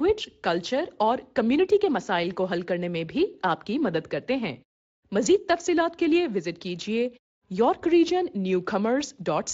language culture और community के मसाइल को हल करने में भी आपकी मदद करते हैं मजीद तफसीत के लिए विजिट कीजिए York region newcomers dot